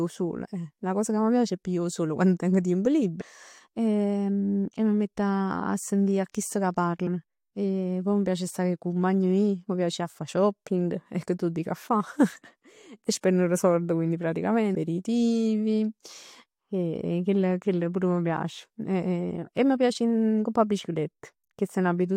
'o sol. Eh 'na cosa ca m' piace è piglià 'o sol quann teng tiemp libero e m' mett 'a sentì a chist ca parlan. Poi m' piace 'a sta cu 'e cumpagne meje, mi piace 'a fa shopping e che t'o dic 'a fa, 'e spennere sord praticament, aperitivi, e chell chell pur m' piace. E m' piace 'e ji ngopp 'a biciclett. Chest è n'abitudine